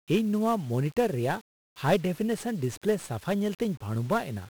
ᱤᱧ ᱱᱚᱶᱟ ᱢᱚᱱᱤᱴᱚᱨ ᱨᱮᱭᱟᱜ ᱦᱟᱭᱼᱰᱮᱯᱷᱤᱱᱤᱥᱚᱱ ᱰᱤᱥᱯᱞᱮ ᱥᱟᱯᱷᱟ ᱧᱮᱞᱛᱮᱧ ᱵᱷᱟᱹᱲᱩᱢᱵᱷᱟᱜ ᱮᱱᱟ ᱾